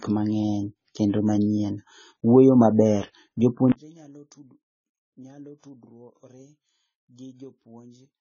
mang'eny kendo manyien. Wuoyo maber. Jopuonje nyalo tudore gi jopuonj